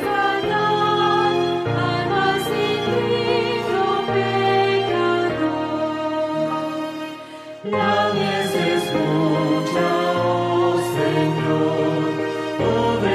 Love.